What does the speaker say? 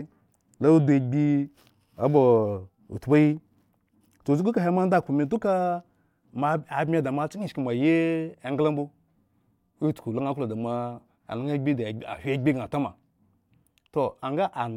la udu agbi a ba uthpu ayi toh chuku kahe mondakhpo me duka ma abmi da moakyin ishki mo ayi engla mbo chuku la nha aklo damo a naŋha agbi da ŋha hye agbi gŋa ta ma toh nga